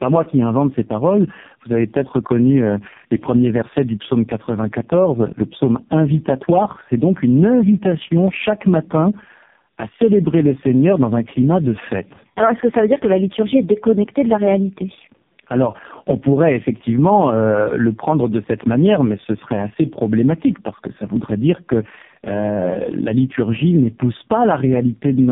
pas moi qui invente ces paroles. Vous avez peut-être reconnu euh, les premiers versets du psaume 94, le psaume invitatoire. C'est donc une invitation chaque matin à célébrer le Seigneur dans un climat de fête. Alors, est-ce que ça veut dire que la liturgie est déconnectée de la réalité alors, on pourrait effectivement euh, le prendre de cette manière, mais ce serait assez problématique parce que ça voudrait dire que euh, la liturgie n'épouse pas la réalité de